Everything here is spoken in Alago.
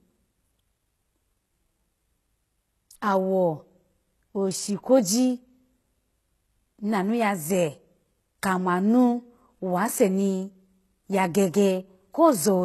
owu oshi koji nanu yaze kamanu wase ni ya gege kho